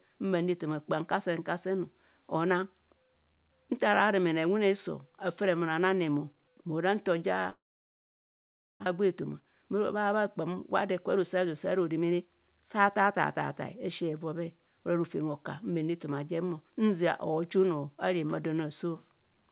mmn nu. Ethoma kpaam. Kasen kasen o. Onang nta ara remene. Wune hiso, afa remon. Anang remon ma ora. Nta oja agwo ethoma. Bha. Kpaam gwa ado ekubho. Rosoizoi sara hari demene. Sa thatthai thathai. Asi emobhe. Ora. Rofem hoka ma anu. Ethoma jem nzia. Ojuno ara remadon. Aaso.